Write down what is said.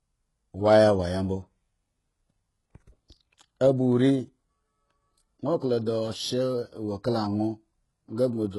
waya waya mbo oba ori, won klo da oshye wo kala won odzu